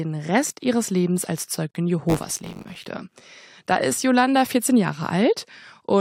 den Rest ihres Lebens als Zeugin Jehovas leben möchte. Da ist Yolanda 14 Jahre alt